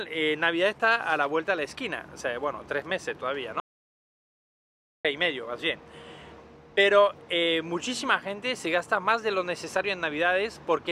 Navidad está a la vuelta a la esquina, o sea, bueno, tres meses todavía, ¿no? tres y medio, más bien. Pero eh, muchísima gente se gasta más de lo necesario en Navidades porque